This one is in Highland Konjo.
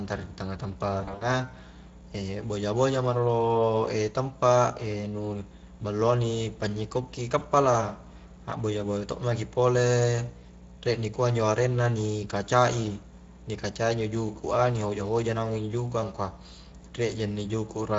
pantara ri tangnga tamparanga boja-boja ma rolo tampa nu balloa ni panyekkoki kappala akboja-boja to'maki pole riek nikua injo arengna ni kaca'i, ni kacai injo juku' a ni hoja-hoja i naung injo juku a, angkua riekji inni juku'